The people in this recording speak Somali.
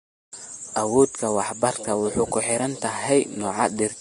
Awoodda waraabka waxay kuxirantahay nooca dhirta.